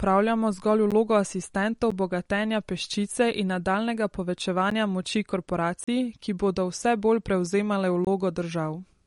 opravljamo zgolj vlogo asistentov bogatenja peščice in nadaljnjega povečevanja moči korporacij, ki bodo vse bolj prevzemale vlogo držav.